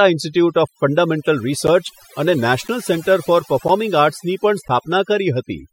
Institute of fundamental research અને national centre for performing આર્ટ્સની પણ સ્થાપના કરી હતી.